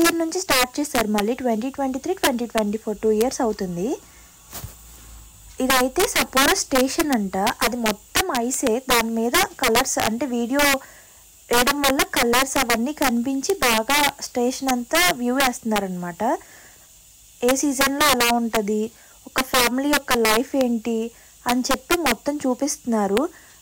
year నుంచి start చేశారు మళ్ళీ twenty twenty three twenty twenty four two years అవుతుంది ఇదైతే సపోరో స్టేషన్ అంట అది మొత్తం ఐసే దాని మీద కలర్స్ అంటే వీడియో వేయడం వల్ల కలర్స్ అవన్నీ కనిపించి బాగా స్టేషన్ అంతా వ్యూ వేస్తున్నారనమాట ఏ సీజన్లో ఎలా ఉంటుంది ఒక ఫ్యామిలీ యొక్క లైఫ్ ఏంటి అని చెప్పి మొత్తం చూపిస్తున్నారు